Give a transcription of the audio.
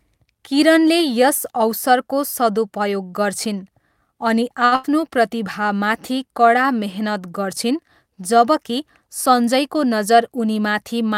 किरणले यस अवसरको सदुपयोग गर्छिन् अनि आफ्नो प्रतिभामाथि कडा मेहनत गर्छिन्, जबकि सञ्जयको नजर उनीमाथि